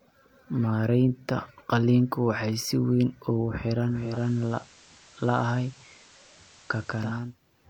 Maareynta qalliinku waxay si weyn ugu xiran tahay kakanaanta